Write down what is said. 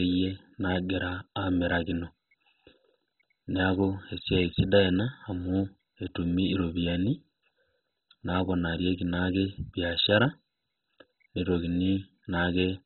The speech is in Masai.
akeyie nagira amirakino. Neeku esiai sidai ena, amu etumi iropiyiani, naponarieki naake biashara, nitokini naake